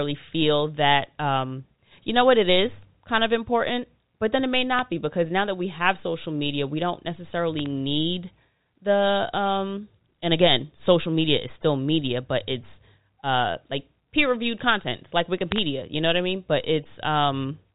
feel that, um, you know what, it is kind of important, but then it may not be because now that we have social media, we don't necessarily need the, um, and again, social media is still media, but it's uh, like peer reviewed content, it's like Wikipedia, you know what I mean? But it's, um,